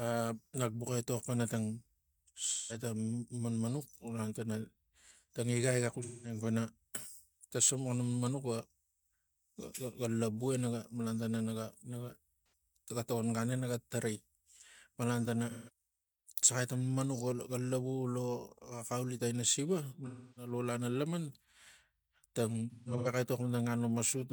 Ah nak bux etok pana tang saxai tang manman ux malan tana tang igai ga xus pana ta sobuxan manmanux ga- ga- ga- ga lavu ena ga- ga malan tana naga tokon gan e naga tarai malan tana saxai ang manmanux ga lavu lo xaxaulitai ina siva lo lana laman tang naveka etok pana tung nagan ngan lo masut